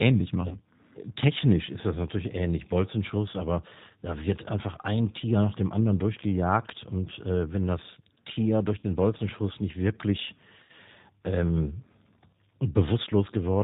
ähnlich machen. Technisch ist das natürlich ähnlich, Bolzenschuss, aber da wird einfach ein Tier nach dem anderen durchgejagt und äh, wenn das Tier durch den Bolzenschuss nicht wirklich ähm, bewusstlos geworden